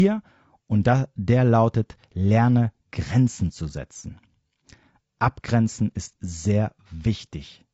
und da, der lautet, lerne Grenzen zu setzen. Abgrenzen ist sehr wichtig.